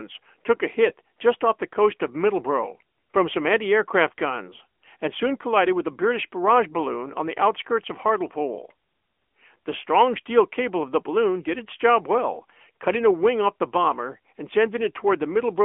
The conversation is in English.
took a hit just off the coast of Middlesbrough from some anti aircraft guns and soon collided with a British barrage balloon on the outskirts of Hartlepool. The strong steel cable of the balloon did its job well, cutting a wing off the bomber and sending it toward the Middlesbrough